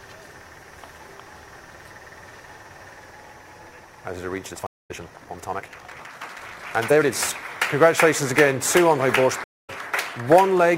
As it reaches its final position on the tarmac. And there it is. Congratulations again to Andre Borschberg. One leg